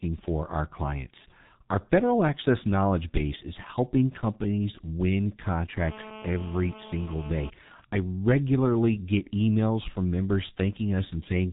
for our clients. Our federal access knowledge base is helping companies win contracts every single day. I regularly get emails from members thanking us and saying